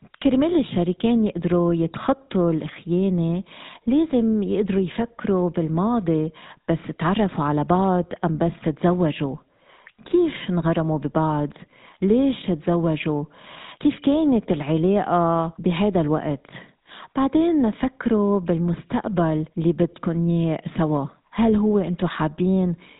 كرمال الشريكين يقدروا يتخطوا الخيانة لازم يقدروا يفكروا بالماضي بس تعرفوا على بعض أم بس تزوجوا كيف انغرموا ببعض ليش تزوجوا كيف كانت العلاقة بهذا الوقت بعدين فكروا بالمستقبل اللي بدكن اياه سوا هل هو انتو حابين